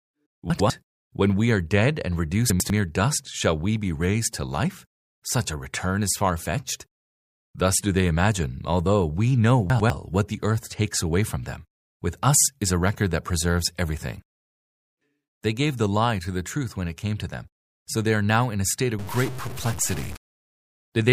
What? When we are dead and reduced to mere dust, shall we be raised to life? Such a return is far fetched. Thus do they imagine, although we know well what the earth takes away from them with us is a record that preserves everything. They gave the lie to the truth when it came to them, so they are now in a state of great perplexity. Did they